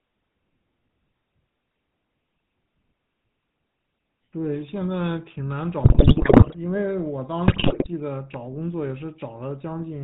对，现在挺难找工作的，因为我当时记得找工作也是找了将近